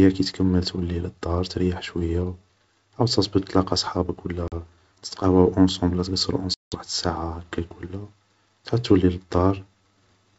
كي تكمل تولي للدار, تريح شوية, عاود صاسبو تتلاقا صحابك تتقهواو اونصوبل ولا تقزرو اونصومبل واحد ساعة هاكك ولا, تعاود تولي للدار,